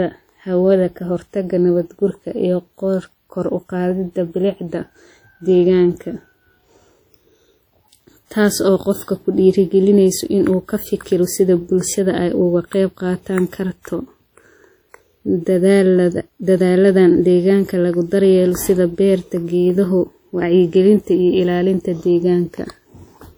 hawada, ka hortaga nabad guurka iyo kor uqaadidda bilicda degaanka . Taas oo qofka ku dhiira galineyso in uu ka fikiro sida bulshada ay uga qeyb qaataan karto dadalladaan degaanka lagu daryeelo sida beerta geeduhu ,wacyigelinta iyo ilaalinta degaanka.